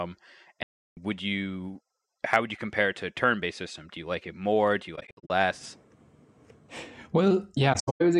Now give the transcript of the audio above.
would you, how would you compare it to a turn based system? Do you like it more? Do you like it less? Well, yeah, so I was